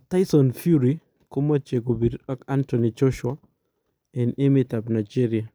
Tyson Fury komache kopir ak Anthony Joshua en emet ab Nigeria